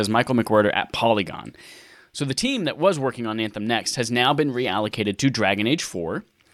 says Michael McWhertor at Polygon. So the team that was working on Anthem Next has now been reallocated to Dragon Age 4.